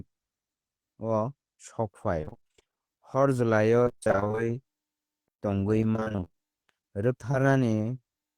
sticko sók phaio hórjlaio cháui tongwi mano. Rwktharnani